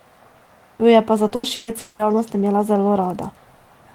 Jo je pa zato švedska javnost imela zelo rada.